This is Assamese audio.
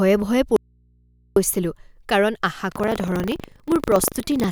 ভয়ে ভয়ে গৈছিলোঁ কাৰণ আশা কৰা ধৰণে মোৰ প্ৰস্তুতি